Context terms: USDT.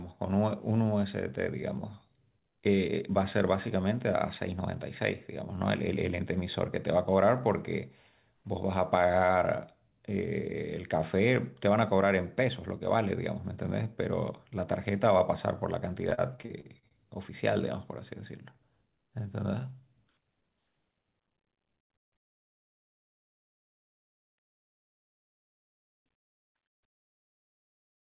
con un, un USDT, digamos, eh, va a ser básicamente a seis coma noventa y seis digamos, ¿no? El, el, el ente emisor que te va a cobrar porque vos vas a pagar eh, el café, te van a cobrar en pesos lo que vale, digamos, ¿me entendés? Pero la tarjeta va a pasar por la cantidad que, oficial, digamos, por así decirlo. ¿Entendés?